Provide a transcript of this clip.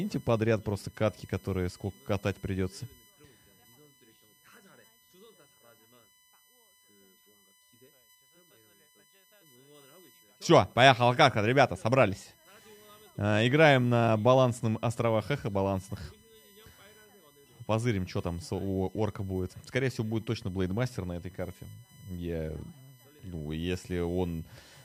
подряд просто катки, которые сколько катать придется. Все, поехал а как ребята, собрались. Э, играем на балансном островах, эхо балансных. Позырим, что там у орка будет. Скорее всего, будет точно Блейдмастер на этой карте. Я... Ну, если он